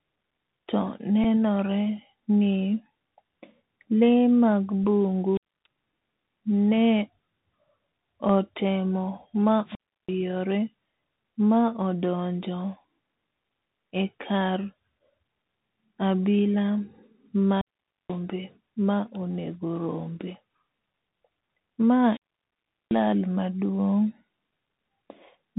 to nenore ni lee mag bungu ne otemo ma oriyore ma odonjo e kar abila rombe ma onego rombe. Ma lal maduong'